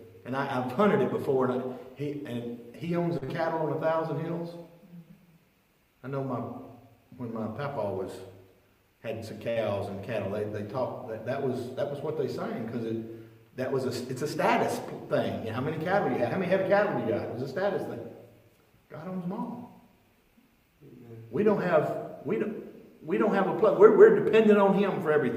and I, have hunted it before, and, I, he, and He owns the cattle on a thousand hills. I know my when my papa was had some cows and cattle. They, they talked that, that was that was what they sang because it that was a it's a status thing. You know, how many cattle you have? How many head of cattle you got? It was a status thing. God owns them all. Amen. We don't have we don't we don't have a plug. We're we're dependent on Him for everything,